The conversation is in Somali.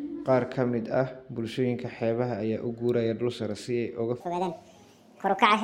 Qaar ka mid ah bulshooyinka xeebaha ayaa u guuraya dhul sare si ay uga fogaadaan kor u kaca